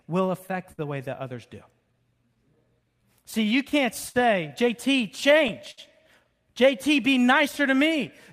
will affect the way that others do. See, you can't say, JT, change. JT, be nicer to me.